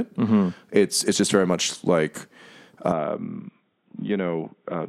it. Mm-hmm. It's it's just very much like, um, you know, uh,